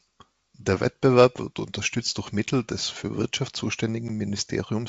Der Wettbewerb wird unterstützt durch Mittel des für Wirtschaft zuständigen Ministeriums